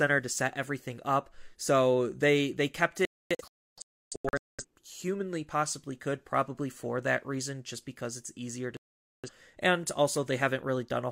center to set everything up. So they they kept it as close to core as they humanly possibly could, probably for that reason, just because it's easier to And also, they haven't really done a